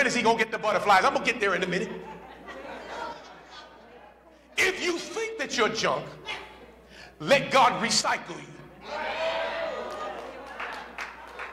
is he going to get the butterflies? I'm going to get there in a minute. If you think that you're junk, let God recycle you.